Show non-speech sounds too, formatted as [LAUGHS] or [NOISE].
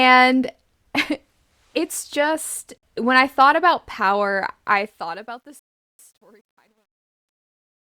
And [LAUGHS] it's just when I thought about power, I thought about this [LAUGHS] story kind of immediately